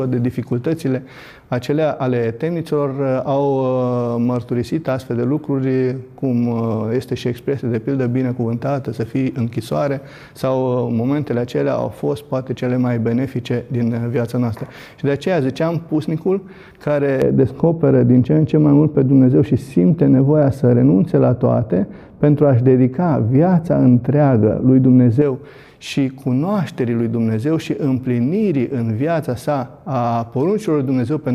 de dificultățile acelea ale temniților uh, au uh, mărturisit astfel de lucruri, cum uh, este și expresia de pildă binecuvântată, să fie închisoare, sau momentele acelea au fost poate cele mai benefice din viața noastră. Și de aceea ziceam pusnicul care descoperă din ce în ce mai mult pe Dumnezeu și simte nevoia să renunțe la toate pentru a-și dedica viața întreagă lui Dumnezeu și cunoașterii lui Dumnezeu și împlinirii în viața sa a poruncilor lui Dumnezeu pentru